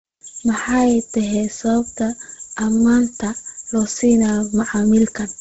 Maxay tahay sababta ammaanta loo siinayo macmiilkan?